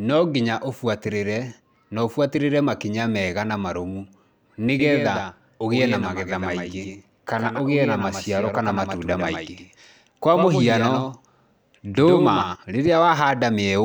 no nginya ũbuatĩrĩre na ũbuatĩrĩre makinya mega na marũmu nĩgetha ũgĩe na magetha maingĩ kana ũgĩe na maciaro kana matunda maingĩ. Kwa mũhiano, ndũma, rĩrĩa wahanda mĩeũ